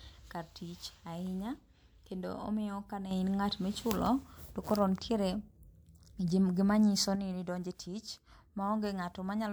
kar tich ahinya kendo omiyo kane in ng'at michulo to koro nitiere gima nyiso ni idonje etich maonge ng'at manyalo